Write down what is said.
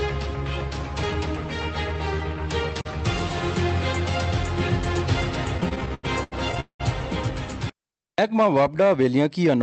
محکمہ وابڈا ویلیاں کی